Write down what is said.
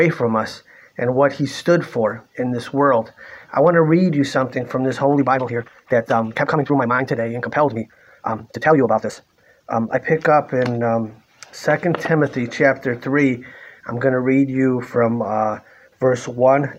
from us and what he stood for in this world. I want to read you something from this Holy Bible here that um, kept coming through my mind today and compelled me um, to tell you about this. Um, I pick up in um, 2 Timothy chapter 3. I'm going to read you from uh, verse 1